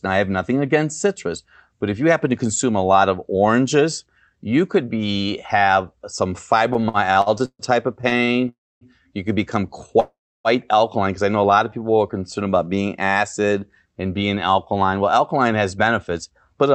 now I have nothing against citrus, but if you happen to consume a lot of oranges, you could be have some fibromyalgia type of pain. You could become quite alkaline because I know a lot of people are concerned about being acid and being alkaline. Well, alkaline has benefits, but it